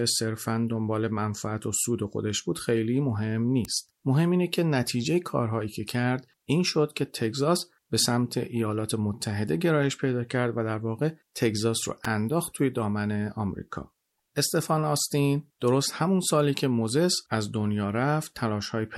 صرفا دنبال منفعت و سود خودش بود خیلی مهم نیست مهم اینه که نتیجه کارهایی که کرد این شد که تگزاس به سمت ایالات متحده گرایش پیدا کرد و در واقع تگزاس رو انداخت توی دامن آمریکا استفان آستین درست همون سالی که موزس از دنیا رفت تلاش های